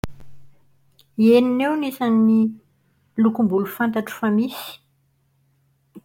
Enina eo ny isan'ny lokom-bolo fantatro fa misy.